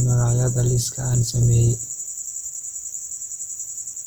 magacyada liiska aan sameeyay?